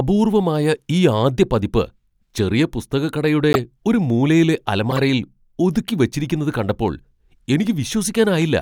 അപൂർവമായ ഈ ആദ്യ പതിപ്പ് ചെറിയ പുസ്തകക്കടയുടെ ഒരു മൂലയിലെ അലമാരയിൽ ഒതുക്കി വച്ചിരിക്കുന്നത് കണ്ടപ്പോൾ എനിക്ക് വിശ്വസിക്കാനായില്ല.